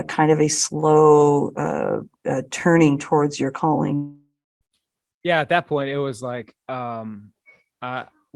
kind of a slow uh, uh, turning towards your calling yeah at that point it was like um uh,